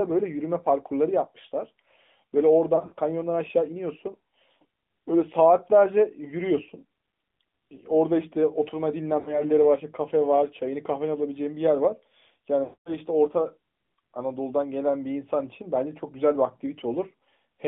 böyle yürüme parkurları yapmışlar. Böyle oradan kanyondan aşağı iniyorsun. Böyle saatlerce yürüyorsun. E, Orada işte oturma dinlenme yerleri var. işte kafe var. Çayını kahveni alabileceğin bir yer var. Yani işte orta Anadolu'dan gelen bir insan için bence çok güzel bir aktivite olur.